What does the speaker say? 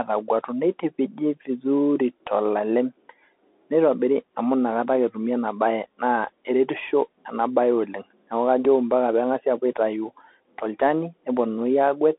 atagwatu neitipiji vizuri tolalem neitobiri amu inakata ake etumi ena baye naa eretisho ena baye oleng neeku kajo mpaka peeng'asi apuo aitayu tolchani neponunui agwet